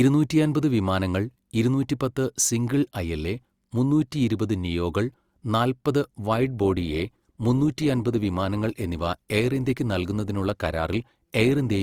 ഇരുന്നൂറ്റിയമ്പത് വിമാനങ്ങൾ, ഇരുന്നൂറ്റി പത്ത് സിംഗിൾ ഐൽ എ മുന്നൂറ്റിയിരുപത് നിയോകൾ, നാല്പത് വൈഡ് ബോഡി എ മുന്നൂറ്റിയമ്പത് വിമാനങ്ങൾ എന്നിവ എയർ ഇന്ത്യയ്ക്ക് നൽകുന്നതിനുള്ള കരാറിൽ എയർ ഇന്ത്യയും